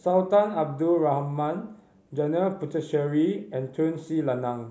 Sultan Abdul Rahman Janil Puthucheary and Tun Sri Lanang